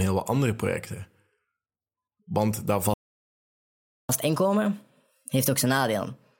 heel wat andere projecten. Want dat vast inkomen heeft ook zijn nadelen.